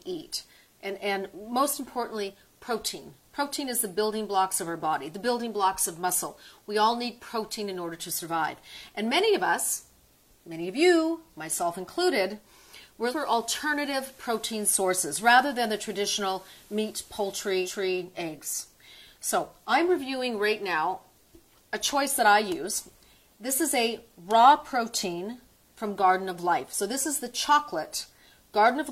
eat. And, and most importantly, protein. Protein is the building blocks of our body, the building blocks of muscle. We all need protein in order to survive. And many of us, many of you, myself included, we're looking for alternative protein sources rather than the traditional meat, poultry, eggs. So I'm reviewing right now a choice that I use. This is a raw protein from Garden of Life. So this is the chocolate Garden of